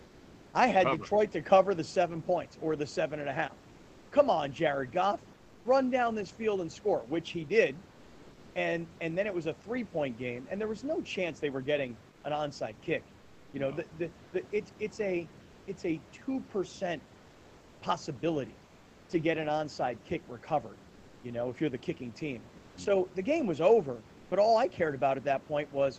I had cover. Detroit to cover the seven points or the seven and a half. Come on, Jared Goff, run down this field and score, which he did and and then it was a three point game, and there was no chance they were getting an onside kick. You know, no. the, the the it's it's a it's a two percent possibility to get an onside kick recovered. You know, if you're the kicking team, so the game was over. But all I cared about at that point was,